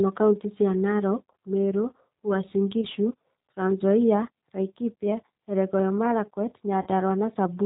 kauntĩ cia Narok, Meru, Uasin Gishu, Trans Nzoia, Laikipia, Elgeyo Marakwet, Nyandarua na Samburu